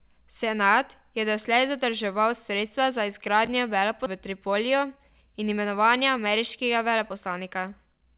Senat je doslej zadrževal sredstva za izgradnjo veleposlaništva v Tripoliju in imenovanje ameriškega veleposlanika.